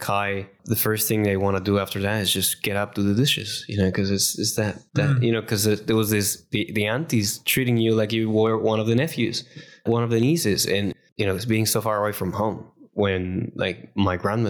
kai the first thing they want to do after that is just get up do the dishes you know because it's it's that that mm. you know because there was this the, the aunties treating you like you were one of the nephews one of the nieces and you know it's being so far away from home when like my grandma's